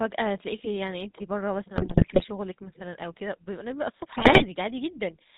وفجأة تلاقيكي يعني انتي بره مثلا في شغلك مثلا او كده بيبقى بيبقى الصبح عادي عادي جدا